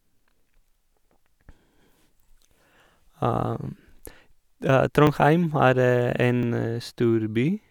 Trondheim er en stor by